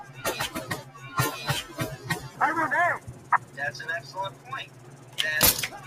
That's an excellent point.